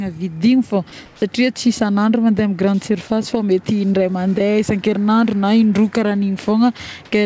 vidigny fôgna, satria tsy isan'andro mandeha amina grande surface fô mety indray mandeha isan-kerignandro na in-droa karaha igny fôgnake